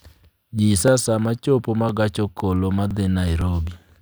nyisa saa ma chopo ma gach okoloma dhi nairobi